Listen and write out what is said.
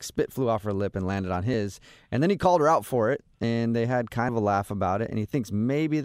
spit flew off her lip and landed on his. And then he called her out for it, and they had kind of a laugh about it. And he thinks maybe